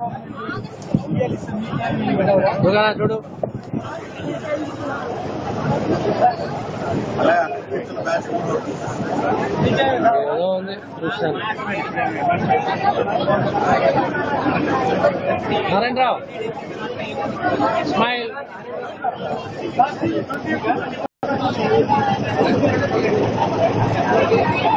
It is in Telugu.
చూడు ఏదో ఉంది చూశాను రావు స్మైల్